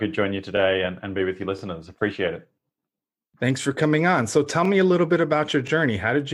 could join you today and, and be with you listeners. Appreciate it. Thanks for coming on. So tell me a little bit about your journey. How did you